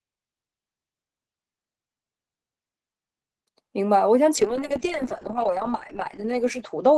明白。我想请问，那个淀粉的话，我要买买的那个是土豆